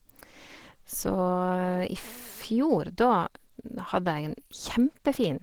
Så i fjor, da hadde jeg en kjempefin